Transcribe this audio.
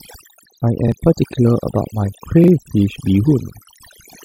I am particular about my Crayfish BeeHoon